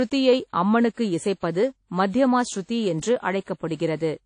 ஷ்ருதியை அம்மனுக்கு இசைப்பது மத்யமா ஷ்ருதி என்று அழைக்கப்படுகிறது.